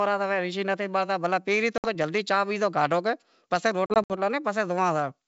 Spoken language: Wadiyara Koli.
کامہارا تھا ٹھیک سے پہری چانہہ بیزی کاڈھو روٹلاں بوٹلاں ناںپسے زوئاں تا۔